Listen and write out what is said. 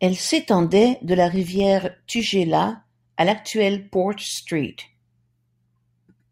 Elle s'étendait de la rivière Tugela à l'actuel Port St.